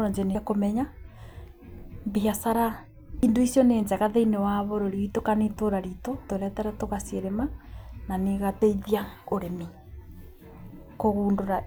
kũmenya biacara, indo icio nĩnjega thĩiniĩ wa bũrũri kana itũra ritu, magatũretera tũgacirĩma na igateithia ũrĩmi kũgundũra